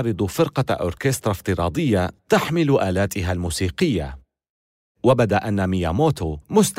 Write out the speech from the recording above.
تعرض فرقة أوركسترا افتراضية تحمل آلاتها الموسيقية. وبدا أن مياموتو